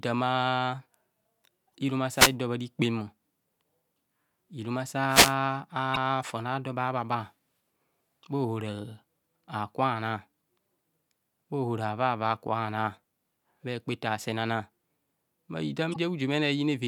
atam rumasiado bharikpam ọ, hirumasie fon a do ba ba- ba, bha. ahora haku bha na, bhora avavaa bha ku bha naa, bhahepa eto asenona. itham jujumone eyina